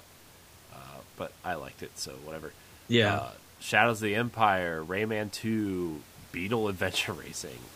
uh, but I liked it, so whatever. Yeah. Uh, Shadows of the Empire, Rayman 2, Beetle Adventure Racing,